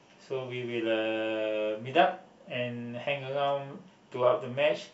so we will uh meet up and hang around throughout the match